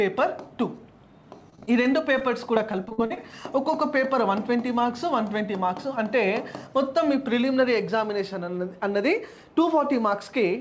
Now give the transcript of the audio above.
paper two ఈ రెండు papers కూడా కలుపుకొని ఒక్కొక్క paper one twenty marks one twenty marks అంటే మొత్తం మీ ప్రిలిమినరీ ఎగ్జామినేషన్ అన్నది అన్నది టూ ఫార్టీ మార్క్స్కి